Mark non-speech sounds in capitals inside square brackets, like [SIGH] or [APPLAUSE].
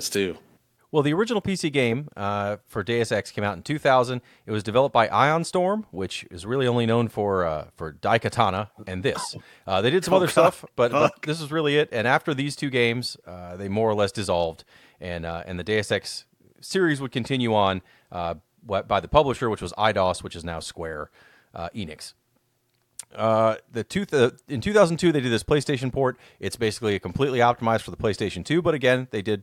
PS2? Well, the original PC game uh, for Deus Ex came out in 2000. It was developed by Ion Storm, which is really only known for uh, for Daikatana and this. [LAUGHS] Uh, they did some oh, other God. stuff, but, but, this is really it. And after these two games, uh, they more or less dissolved, and uh, and the Deus Ex series would continue on uh, by the publisher, which was Eidos, which is now Square uh, Enix. Uh, the two th- in 2002 they did this PlayStation port. It's basically completely optimized for the PlayStation 2, but again, they did